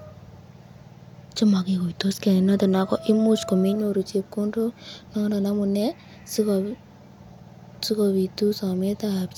chemakikuitosken eng yoton ako imuch komenyoru chepkondok nondon amune sikopitu somsetab